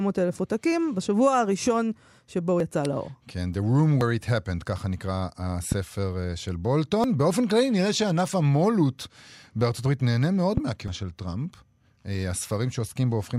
800 אלף עותקים בשבוע הראשון שבו הוא יצא לאור. כן, The Room Where It Happened, ככה נקרא הספר אה, של בולטון. באופן כללי נראה שענף המו"לות בארצות הברית נהנה מאוד מהכהונה של טראמפ. אה, הספרים שעוסקים בו הופכים